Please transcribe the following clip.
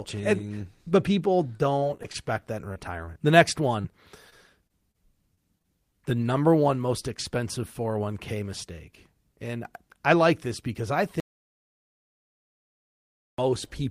And, but people don't expect that in retirement. The next one, the number one most expensive 401k mistake, and I like this because I think most people